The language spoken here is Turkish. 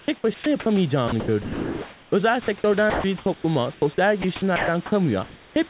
tek başına yapamayacağını görüyorum. Özel sektörden sivil topluma, sosyal girişimlerden kamuya hep